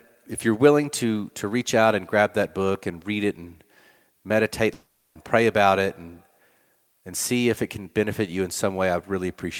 if you're willing to to reach out and grab that book and read it and meditate and pray about it and and see if it can benefit you in some way, I'd really appreciate